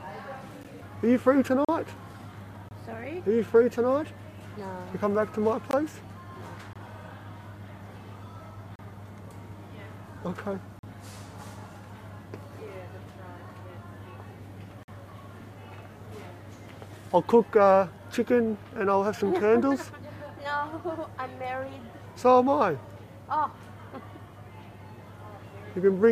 Are you free tonight? Sorry? Are you free tonight? No. You come back to my place? No. Okay. I'll cook uh, chicken and I'll have some candles? no, I'm married. So am I. Oh. you can bring